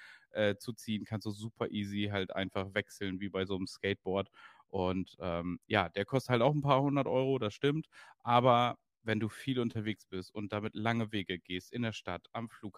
äh, zu ziehen. Kannst du so super easy halt einfach wechseln, wie bei so einem Skateboard. Und ähm, ja, der kostet halt auch ein paar hundert Euro, das stimmt. Aber wenn du viel unterwegs bist und damit lange Wege gehst, in der Stadt, am Flughafen,